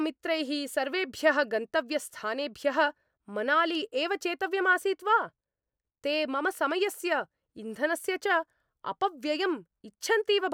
मित्रैः सर्वेभ्यः गन्तव्यस्थानेभ्यः मनाली एव चेतव्यम् आसीत् वा? ते मम समयस्य इन्धनस्य च अपव्ययम् इच्छन्तीव